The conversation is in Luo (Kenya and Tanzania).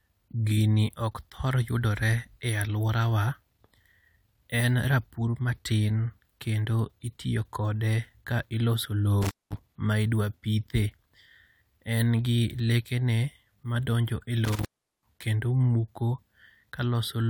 Gini ok thor yudore e alworawa. En rapur matin kendo itiyo kode ka iloso lowo ma idwa pithe. En gi lekene ma donjo e kendo muko ka loso